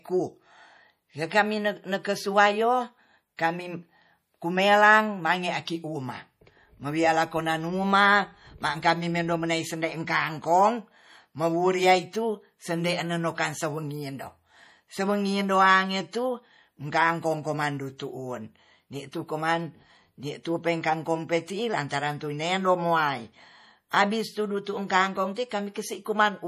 teku yekamine neke suwaiyo kami kumela mange aki uma mawia lakon nanuma makami mendom nei sede kangkong mowurai tu sende nenokan sowun ngindo, sayun ngindo angetu kangkong koman dutu'un ditu koman ditu peng kangkong peti lantaran tu nendo muai abis tudutu kangkong ti kami kisi kuman